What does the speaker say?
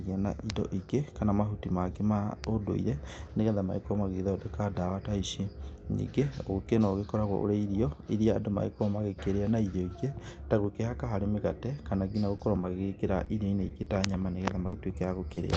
na indo ingĩ kana mahuti mangĩ ma ũndũire nĩ getha magĩkorwo magĩthondeka ndawa ta ici. Nĩngĩ ũkĩ nĩ ũgĩkoragwo ũrĩ irio ira andũ magĩkĩrĩa na irio ingĩ ta gũkĩhaka harĩ mĩgate kana ngina gũkorwo magĩgĩkĩra iro-inĩ ingĩ ta nyama nĩ getha magĩtuĩke agũkĩrĩa.